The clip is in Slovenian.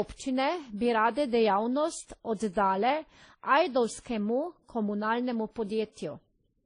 občine bi rade dejavnost oddale ajdovskemu komunalnemu podjetju.